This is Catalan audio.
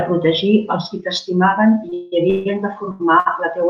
a protegir els qui t'estimaven i havien de formar la